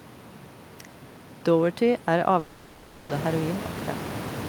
Doherty er både heroin og crack.